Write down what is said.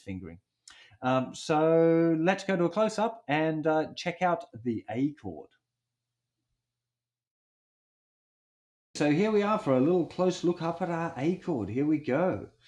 fingering. Um, so let's go to a close-up and uh, check out the A chord. So here we are for a little close look up at our A chord. Here we go.